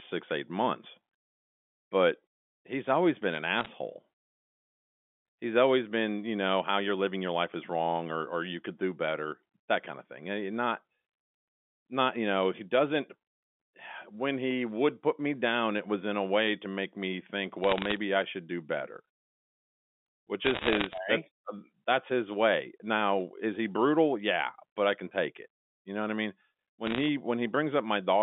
six eight months but he's always been an asshole he's always been you know how you're living your life is wrong or or you could do better that kind of thing and eh, not not you know he doesn't when he would put me down it was in a way to make me think well maybe i should do better which is his that's that's his way now is he brutal yeah but i can take it you know what i mean when he when he brings up my